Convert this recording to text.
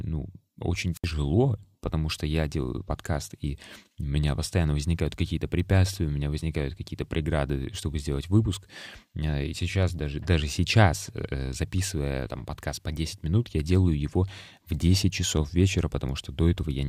ну, очень тяжело, потому что я делаю подкаст, и у меня постоянно возникают какие-то препятствия, у меня возникают какие-то преграды, чтобы сделать выпуск. Э, и сейчас, даже, даже сейчас, э, записывая там подкаст по 10 минут, я делаю его в 10 часов вечера, потому что до этого я